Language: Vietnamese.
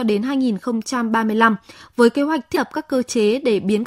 đến 2035 với kế hoạch lập các cơ chế để biến